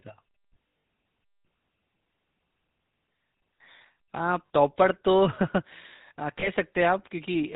था आप टॉपर तो आ, कह सकते हैं आप क्योंकि